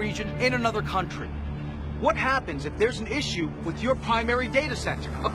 region, in another country. What happens if there's an issue with your primary data center? A